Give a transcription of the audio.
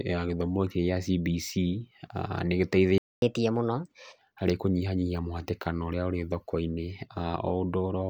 gĩthomo gikĩ gĩa CBC nĩgĩteithĩtie mũno harĩ kũnyihanyihia mũhatĩkano ũrĩa ũrĩ thoko-inĩ. O ũndũ